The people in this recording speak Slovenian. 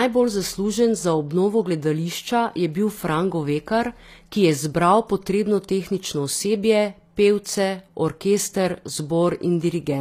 Najbolj zaslužen za obnovo gledališča je bil Fran Govekar, ki je zbral potrebno tehnično osebje, pevce, orkester, zbor in dirigente.